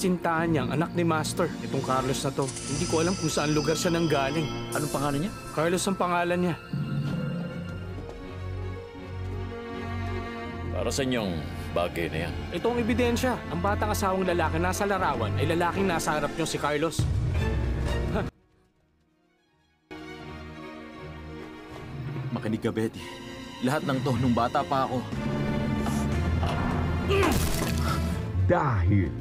kasintahan niyang anak ni Master. Itong Carlos na to. Hindi ko alam kung saan lugar siya nang galing. Anong pangalan niya? Carlos ang pangalan niya. Para sa inyong bagay na yan. Ito ang ebidensya. Ang batang asawang lalaki nasa larawan ay lalaking nasa harap niyo si Carlos. Makinig ka, Betty. Lahat ng to nung bata pa ako. Dahil